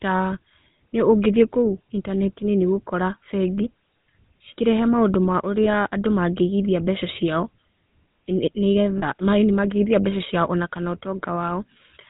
ta ũngĩthie kũu intaneti~inĩ nĩ ũgũkora bengi cikĩrehe maũndũ ma ũrĩa andũ mangĩ igĩthia mbeca ciao ona kana ũtonga wao